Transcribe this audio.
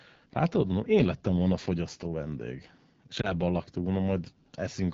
Látod, mondom, én lettem volna fogyasztó vendég. És elballagtunk, mondom, majd eszünk